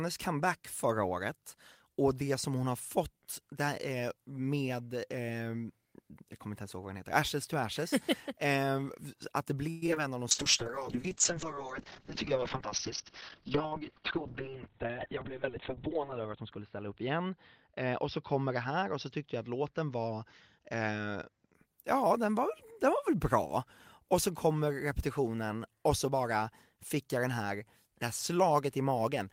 comeback förra året och det som hon har fått där, eh, med eh, jag kommer inte ens ihåg vad den heter, Ashes to Ashes, eh, att det blev en av de största radiohitsen förra året, det tycker jag var fantastiskt. Jag trodde inte, jag blev väldigt förvånad över att hon skulle ställa upp igen, eh, och så kommer det här och så tyckte jag att låten var, eh, ja den var, den var väl bra. Och så kommer repetitionen och så bara fick jag den här det här slaget i magen.